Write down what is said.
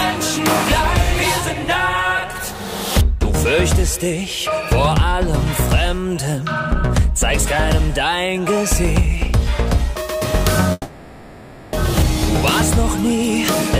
Fürchtest dich vor allem Fremden, zeigst keinem dein Gesicht. Du warst noch nie